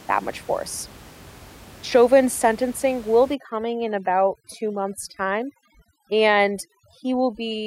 that much force. Chauvin's sentencing will be coming in about two months' time, and he will be